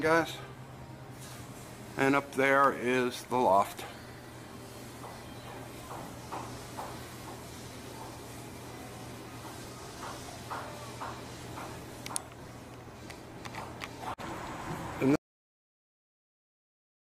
guys. And up there is the loft. And